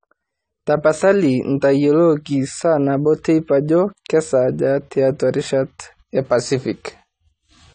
tapasali ntayioloki saa nabo teipa ajo kesaaja tiatua rishat e pasifik